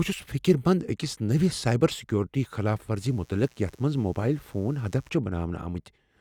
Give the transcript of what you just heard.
چھس فکرمند أکس نٔوس سایبر سیکیورٹی خلاف ورزی متعلق یتھ منٛز موبایل فون ہدف چھ بناونہٕ آمٕتۍ